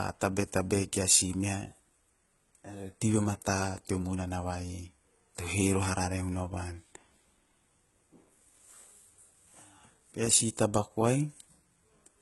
tabae - tabae kia si meha tei vamata teo munana vai to he roho arara e hunavan. Peha si taba koai,